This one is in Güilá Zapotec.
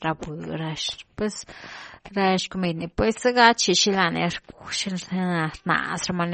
a bhï ra pues ra xcomid ni pues zega chi, xilá ni, rnaz rama ni